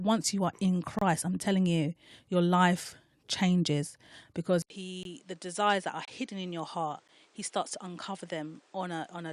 once you are in Christ, I'm telling you, your life changes because he the desires that are hidden in your heart he starts to uncover them on a on a